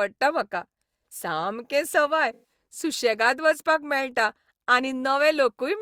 आवडटा म्हाका. सामकें सवाय, सुशेगाद वचपाक मेळटा आनी नवे लोकूय